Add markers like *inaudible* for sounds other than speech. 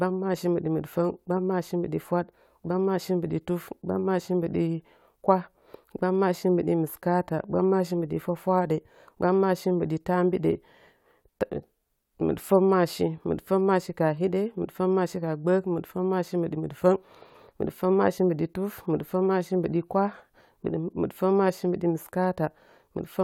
gbammashi mbidi mɨɗfəng, gbam maashi mbɨɗi fwaɗ, gbammashi mbiɗi tuf, gbammashi mbiɗi kneah, gbammashi mbɨɗi mɨskaata, gbammashi mbɨɗi fwafwadə, gbammashi mbɨdi taambidə “tat-mɨɗfammaashi mɨɗfangmaashi kaha hiɗə, mɨdfəngmaashi kaha gbək, mɨɗfəngmaashi mbɨdi mɨdfəng mɨdfəngmashi mbɨdi tuf, mɨdfəng maashi mbɨɗi kueah, “mbɨdi *unintelligible* mɨdfəmmaashi